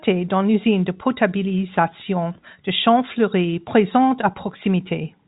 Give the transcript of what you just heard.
traitée dans l'usine de potabilisation de Champ Fleury présente à proximité.